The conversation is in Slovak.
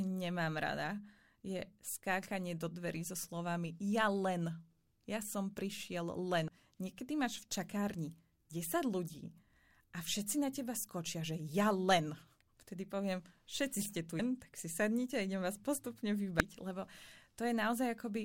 nemám rada, je skákanie do dverí so slovami ja len, ja som prišiel len. Niekedy máš v čakárni 10 ľudí a všetci na teba skočia, že ja len vtedy poviem, všetci ste tu len, tak si sadnite a idem vás postupne vybaviť, lebo to je naozaj akoby...